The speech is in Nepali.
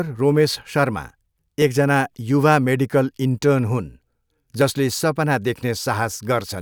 रोमेस शर्मा एकजना युवा मेडिकल इन्टर्न हुन् जसले सपना देख्ने साहस गर्छन्।